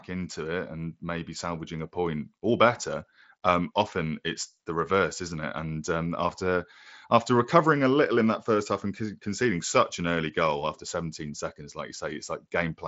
into it and maybe salvaging a point or better, um, often it's the reverse, isn't it? And um, after after recovering a little in that first half and con- conceding such an early goal after 17 seconds, like you say, it's like game plan